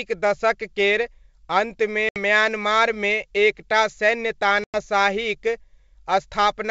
दशक केर अन्तमे म्यान्मारमे एक टा सैन्य तानाशाहीक स्थापना